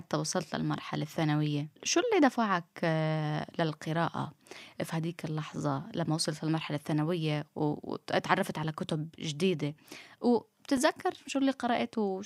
حتى وصلت للمرحلة الثانوية شو اللي دفعك آه، للقراءة في هذيك اللحظة لما وصلت للمرحلة الثانوية وتعرفت على كتب جديدة وبتتذكر شو اللي قرأته وشو